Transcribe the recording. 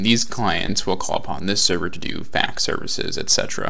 these clients will call upon this server to do fax services, etc.